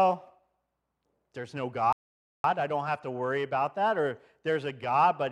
well, there's no God. I don't have to worry about that. Or there's a God, but